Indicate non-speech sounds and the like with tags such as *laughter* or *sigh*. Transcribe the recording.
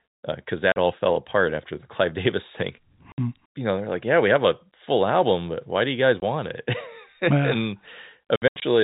because uh, that all fell apart after the *laughs* clive davis thing hmm you know they're like yeah we have a full album but why do you guys want it *laughs* and eventually